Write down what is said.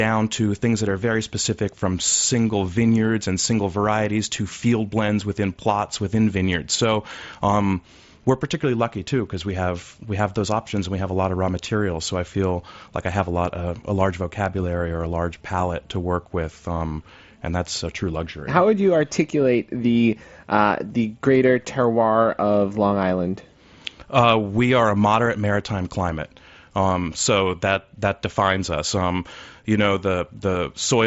down to things that are very specific from single vineyards and single varieties to field blends within plots within vineyards. So, um, we're particularly lucky too because we have we have those options and we have a lot of raw materials. So I feel like I have a lot uh, a large vocabulary or a large palette to work with, um, and that's a true luxury. How would you articulate the uh, the greater terroir of Long Island? Uh, we are a moderate maritime climate. Um, so that that defines us. Um, you know the the soils